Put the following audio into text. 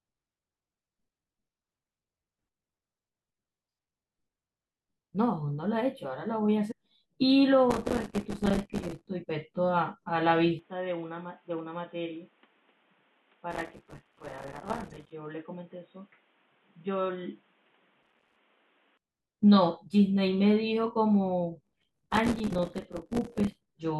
No, no la he hecho, ahora la voy a hacer. Y lo otro es que tú sabes que yo estoy respecto a, a la vista de una, ma- de una materia para que pues pueda graduarme. Entonces yo le comenté eso. Yo, l- no, Disney me dijo como, Angie, no te preocupes, yo